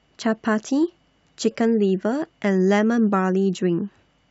Chappati Chicken Liver and Lemon Barley Drink